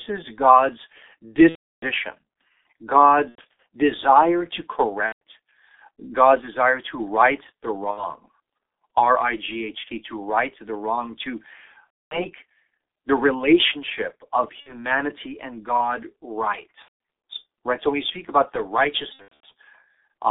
is God's disposition, God's desire to correct, God's desire to right the wrong. R I G H T, to right the wrong, to make the relationship of humanity and God right right? So when we speak about the righteousness,